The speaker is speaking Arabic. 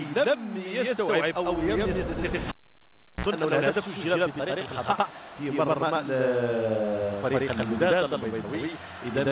لم يستوعب او لم يستسلم كنظن انه الهدف سجل بطريق خطا في مرمى فريق الوداد البيضاوي اذا